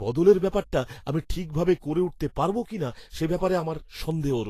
বদলের ব্যাপারটা আমি ঠিকভাবে করে উঠতে পারবো কিনা সে ব্যাপারে আমার সন্দেহ